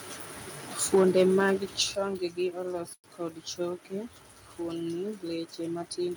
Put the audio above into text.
Fwonde mag chongi olos kod choke, fuoni, leche matindo